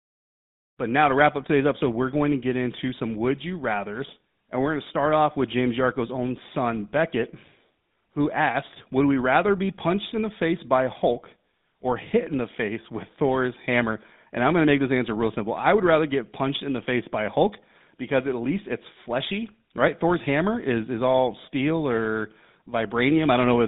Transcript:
culture. But now to wrap up today's episode, we're going to get into some would you rather's. And we're going to start off with James Yarcho's own son, Beckett, who asked, Would we rather be punched in the face by Hulk or hit in the face with Thor's hammer? And I'm going to make this answer real simple. I would rather get punched in the face by Hulk because at least it's fleshy, right? Thor's hammer is, is all steel or vibranium. I don't know what